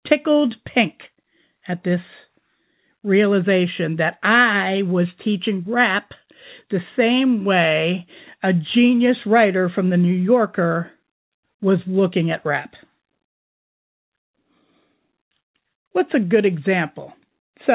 tickled pink at this realization that I was teaching rap the same way a genius writer from the New Yorker was looking at rap. What's a good example? So,